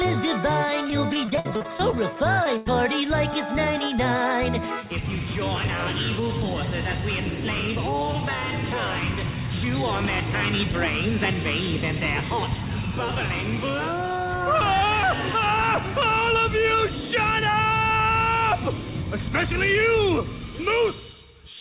is divine, you'll be dead but so refined. Party like it's 99. If you join our evil forces as we enslave all mankind, chew on their tiny brains and bathe in their hot, bubbling blood. All of you, shut up! Especially you, Moose!